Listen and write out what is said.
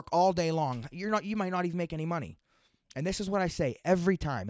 all day long. You're not. You might not even make any money." And this is what I say every time,